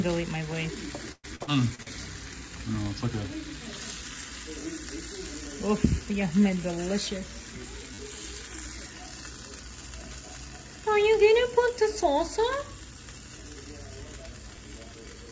go my voice. Hmm. No, it's okay. Oof, yum and delicious. Are you gonna put the salsa?